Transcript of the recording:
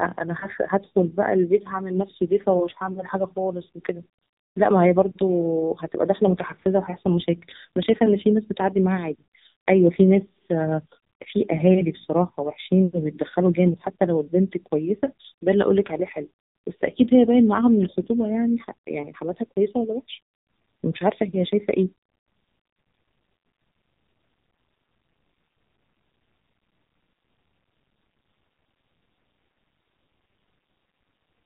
انا هخ- هدخل بقى البيت هعمل نفسي ضيفه ومش هعمل حاجه خالص وكده لا ما هي برضو هتبقى داخله متحفزه وهيحصل مشاكل انا شايفه ان في ناس بتعدي معاها عادي ايوه في ناس آه، في اهالي بصراحه وحشين وبيتدخلوا جامد حتى لو البنت كويسه ده اللي اقولك عليه حلو بس اكيد هي باين معاها من الخطوبه يعني ح... يعني حماتها كويسه ولا وحشه مش عارفه هي شايفه ايه